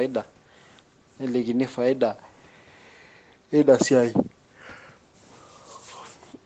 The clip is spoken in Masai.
faida nelikini faida eina siai